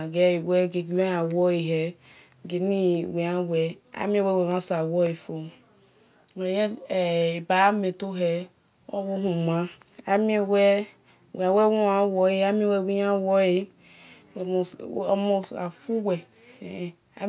ebaya-metohel owo humai amie wel wel gha wel wor yan luole amie woyan woe amie wil yan wole omusua fuwel